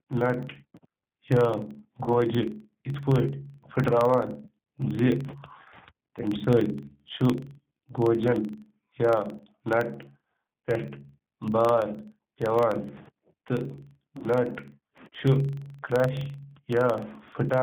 اکھ اوزار یُس گری دار میوے کھولنہٕ خٲطرٕ بناونہٕ چُھ آمُت تہنٛد گولہٕ پھٹرٲوتھ۔ واریاہ ڈیزائن چِھ، بشمول لیورز، سکرو تہٕ ریچیٹ۔ لیور ورجن چُھ لابسٹر تہٕ کیکڑن ہنٛد شیل کریک کرنہٕ خٲطرٕ تہٕ استعمال